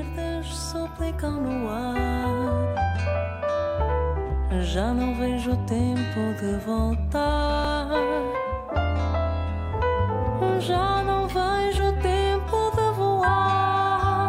verdes suplicam no ar. Já não vejo tempo de voltar.